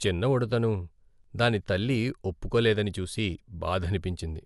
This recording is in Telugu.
చిన్న ఉడుతను దాని తల్లి ఒప్పుకోలేదని చూసి బాధనిపించింది.